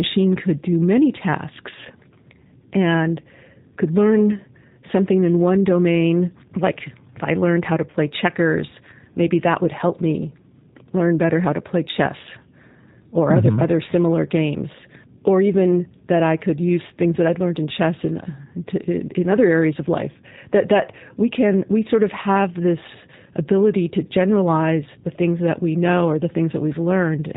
machine could do many tasks and could learn something in one domain, like if I learned how to play checkers, maybe that would help me learn better how to play chess or mm-hmm. other other similar games or even that I could use things that I'd learned in chess in, in, in other areas of life. That that we can we sort of have this ability to generalize the things that we know or the things that we've learned,